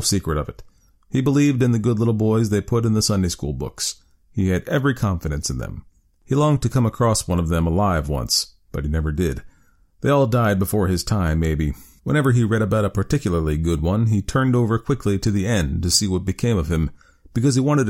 secret of it. He believed in the good little boys they put in the Sunday school books. He had every confidence in them. He longed to come across one of them alive once, but he never did. They all died before his time, maybe. Whenever he read about a particularly good one, he turned over quickly to the end to see what became of him, because he wanted